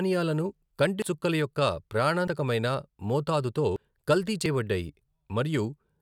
పానీయాలను కంటి చుక్కల యొక్క ప్రాణాంతకమైన మోతాదుతో కల్తీ చేయబడ్డాయి మరియు